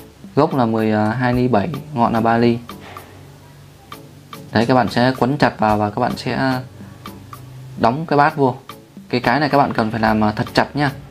gốc là 12 ly 7 ngọn là 3 ly đấy các bạn sẽ quấn chặt vào và các bạn sẽ đóng cái bát vô cái cái này các bạn cần phải làm thật chặt nha